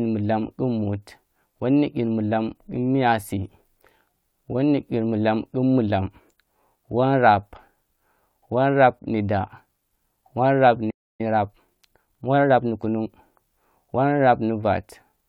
dyin mullam ƙum mut, won nu dyin mullam ƙum miyasi, won nu dyin mullam ƙum mullam, won rab, won rab nu da, won rab nu rab, won rab nu kunung, won rab nu vat,